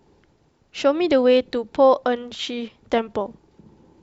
show me the way to Poh Ern Shih Temple